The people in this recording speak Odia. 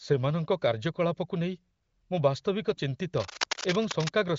ସେମାନଙ୍କ କାର୍ଯ୍ୟକଳାପକୁ ନେଇ ମୁଁ ବାସ୍ତବିକ ଚିନ୍ତିତ ଏବଂ ଶଙ୍କାଗ୍ରସ୍ତ।